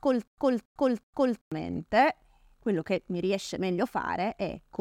solamente, quello che mi riesce meglio fare è